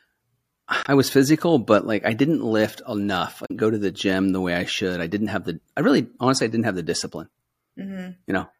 I was physical, but like I didn't lift enough. go to the gym the way I should. I didn't have the I really honestly I didn't have the discipline. Mm-hmm. You know,